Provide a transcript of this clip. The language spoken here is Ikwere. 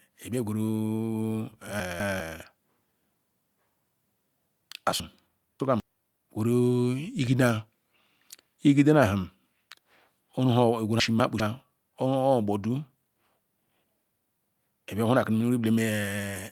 ibiagweru asu kam gweru igida igidona ham owere ornoho igweru nha kpushine-ah owere ordo gbordu ibia ohu ni mini wuri bete